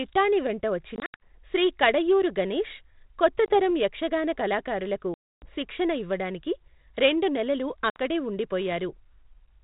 చిట్టాణి వెంట వచ్చిన శ్రీ కిడయూరు గణేష్, కొత్త యక్షగాన కళాకారులకు శిక్షణ ఇవ్వడానికి రెండు నెలలు అక్కడే ఉండిపోయారు.